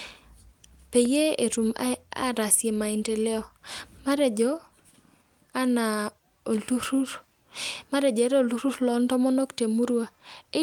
peyie etum ataasie maendeleo. Matejo anaa olturrur, matejo eetae olturrur lontomonok temurua.